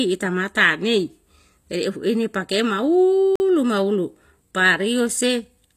itamatane eu pake mauulu mauulu pariose